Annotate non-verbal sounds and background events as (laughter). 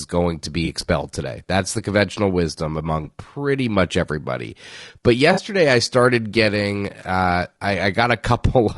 going to be expelled today. That's the conventional wisdom among pretty much everybody. But yesterday I started getting, uh, I, I got a couple (laughs)